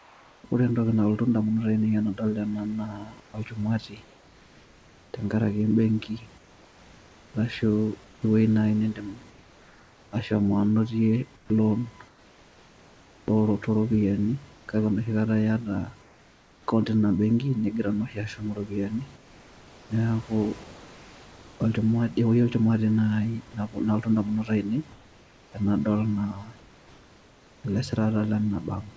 ore entoki nalotu ndamunot ainei tenadol ena naa olchumati tenkaraki embenki arashu ewueji naaji nindim ashomo anotie loan oo toropiani, kake enoshikata iyata account eina benki nigira nooshi ashumie ropiani. neeku olchu... ewueji olchumati nalotu ndamunot ainei tenadol ele sirata lena bank